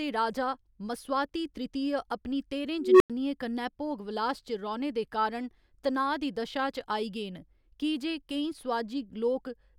दे राजा, मस्वाती तृतीय, अपनी तेह्‌रें जनानियें कन्नै भोग विलास च रौह्‌‌‌ने दे कारण तनाऽ दी दशा च आई गे न, की जे केईं स्वाजी लोक